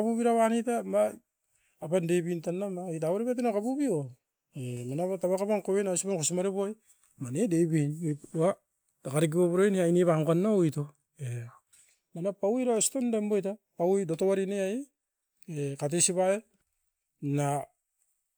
kopo bira wan niita mai apande bintan nam nanga itabirabai tana kapubio, e manabu tawakapan kobin asibo kosingareboi mani devin oit era takarikoa purain auniba. Dake riki pau puraine aineban konnou itou, e manap pao raistun dan moita paui datuiranoi a- e e katoisipai na